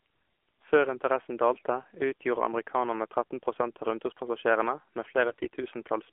Før interessen dalte, utgjorde amerikanerne 13 prosent av rundturpassasjerene, med flere titusentalls